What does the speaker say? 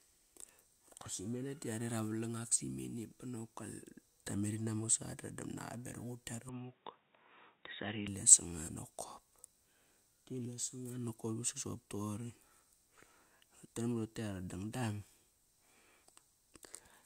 Nokosi simene di are ra valang ak simene banokop tame, namak saqa da radam naqa meraqut kiara muk. Dasari les sanga nokop. Ti les sanga nokop soqop toqori. Taem irote ara dangdang.